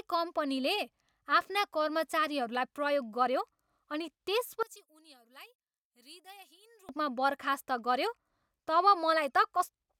कम्पनीले आफ्ना कर्मचारीहरूलाई प्रयोग गऱ्यो अनि त्यसपछि उनीहरूलाई हृदयहीन रूपमा बर्खास्त गऱ्यो तब मलाई त कस्तो